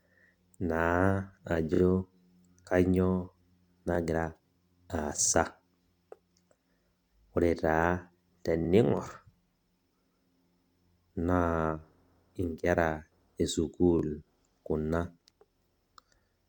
naa ajo kanyioo nagira aasa. Ore taa tening'or, naa inkera esukuul kuna.